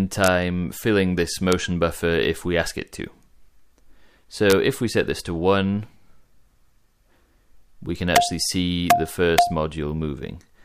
time filling this motion buffer if we ask it to. So if we set this to 1, we can actually see the first module moving.